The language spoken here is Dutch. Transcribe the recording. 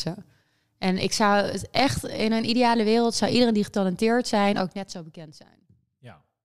En ik zou het echt in een ideale wereld zou iedereen die getalenteerd zijn ook net zo bekend zijn. Ja.